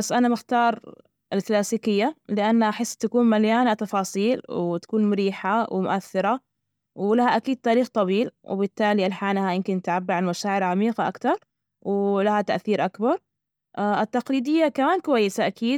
أنا بختار الكلاسيكية لأنها أحس تكون مليانة تفاصيل وتكون مريحة ومؤثرة، ولها أكيد تاريخ طويل، وبالتالي ألحانها يمكن تعبر عن مشاعر عميقة أكتر، لها تأثير أكبر. التقليدية كمان كويسة أكيد،